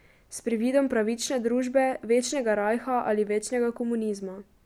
S prividom pravične družbe, večnega rajha ali večnega komunizma.